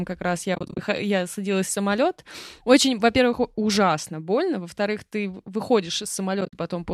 как раз я вот выход... я садилась в самолет. Очень, во-первых, ужасно больно, во-вторых, ты выходишь из самолета потом